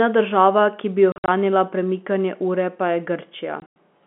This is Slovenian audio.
država, ki bi ohranila premikanje ure pa je Grčija.